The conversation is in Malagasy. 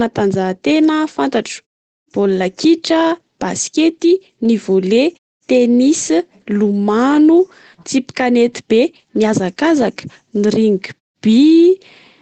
fanatanjahatena fantatro: baola kitra, baskety, ny volley, tenis, lomano, tsipy kanety be ,ny hazakazaka, ny ringby,